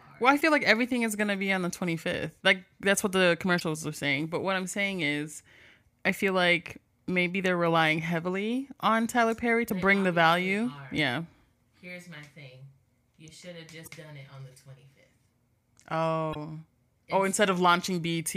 Well, I feel like everything is gonna be on the 25th. Like that's what the commercials are saying. But what I'm saying is, I feel like maybe they're relying heavily on Tyler Perry to they bring the value. Are. Yeah. Here's my thing. You should have just done it on the 25th. Oh. It's, oh, instead of launching BET